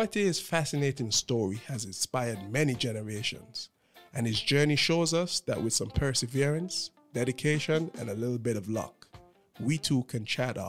Poitier's fascinating story has inspired many generations, and his journey shows us that with some perseverance, dedication, and a little bit of luck, we too can chart our